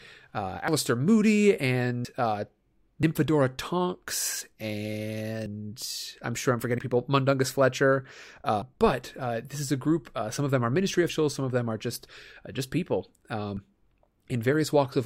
uh, Alastor Moody and uh, Nymphadora Tonks, and I'm sure I'm forgetting people, Mundungus Fletcher. Uh, but uh, this is a group. Uh, some of them are ministry officials, some of them are just uh, just people um, in various walks of